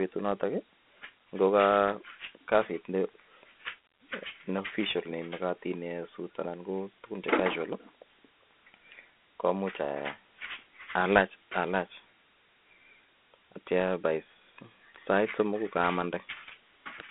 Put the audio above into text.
betunotok ng'o ko kasit nee official nemokotin en suut anan ko tukun che casual komuch alach akityo bai sait somok kokaamande.